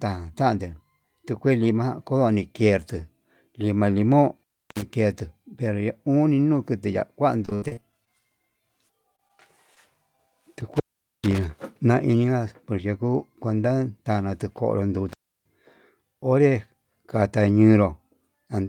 ketan tande tuke lima kondorniketu, lima limón oniketu nderi uni kutiya kuandu ndute naiya tukuendo kuanka ndane tu ko'o ndunertu onre kata ñenró ande